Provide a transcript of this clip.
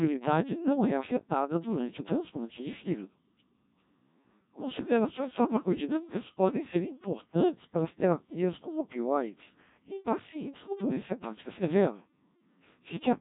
disponibilidade não é afetada durante o transplante de fígado. Considerações farmacodinâmicas podem ser importantes para as terapias com opioides em pacientes com doença hepática severa. Fique